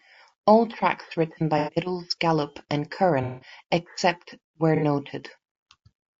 All tracks written by Biddles, Gallup and Curran, except where noted.